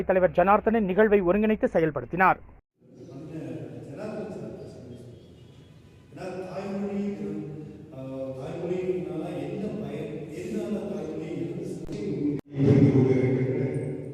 தலைவர் ஜனார்த்தனின் நிகழ்வை ஒருங்கிணைத்து செயல்படுத்தினார்